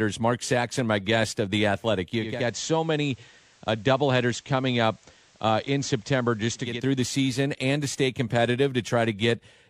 Mark Saxon, my guest of The Athletic, you've got so many uh, doubleheaders coming up. Uh, in September, just to get through the season and to stay competitive, to try to get